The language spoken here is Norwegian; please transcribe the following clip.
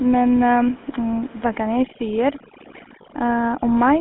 Men hva kan jeg sier om meg?